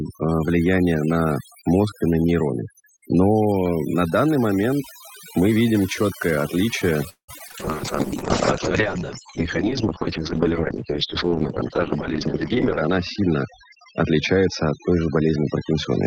э, влияния на мозг и на нейроны. Но на данный момент мы видим четкое отличие э, там э, ряда механизмов у этих заболеваний. То есть, условно, там та же болезнь Альцгеймера, она сильно отличается от той же болезни Паркинсона.